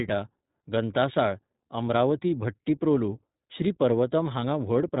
गंतासाळ, अमरावती भट्टीप्रोलू, श्री पर्वतम हांगा व्हड